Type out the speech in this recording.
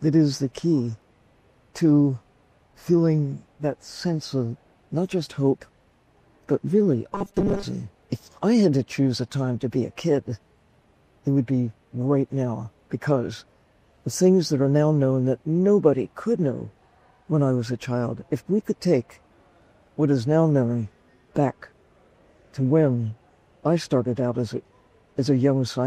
that is the key to feeling that sense of not just hope, but really optimism. If I had to choose a time to be a kid, it would be right now because the things that are now known that nobody could know when I was a child, if we could take what is now known back to when I started out as a, as a young